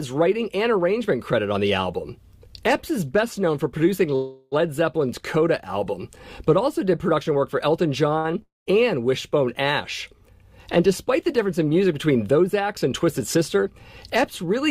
has writing and arrangement credit on the album. Epps is best known for producing Led Zeppelin's Coda album, but also did production work for Elton John and Wishbone Ash, and despite the difference in music between those acts and Twisted Sister, Epps really